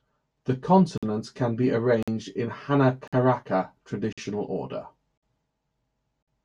The consonants can be arranged in "hanacaraka" traditional order.